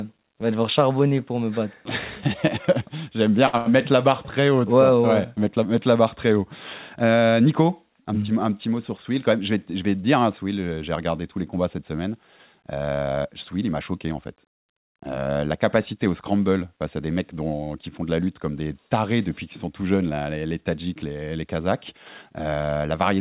devoir charbonner pour me battre. J'aime bien mettre la barre très haute. Ouais, ouais. mettre, la, mettre la barre très haut. Nico, un, petit, mm. un petit mot sur Swill, quand même. Je vais, je vais te dire, un hein, Swill, euh, j'ai regardé tous les combats cette semaine. Euh, Swill, il m'a choqué, en fait. Euh, la capacité au scramble face à des mecs dont, qui font de la lutte comme des tarés depuis qu'ils sont tout jeunes, les, Tadjiks, les, Kazakhs, euh, la variété